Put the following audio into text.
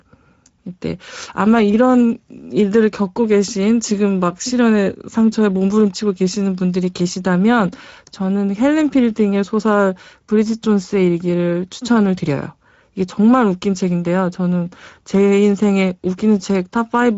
이때 아마 이런 일들을 겪고 계신 지금 막 실현의 상처에 몸부림치고 계시는 분들이 계시다면 저는 헬렌 필딩의 소설 브리짓 존스의 일기를 추천을 드려요. 이게 정말 웃긴 책인데요. 저는 제 인생의 웃기는 책탑5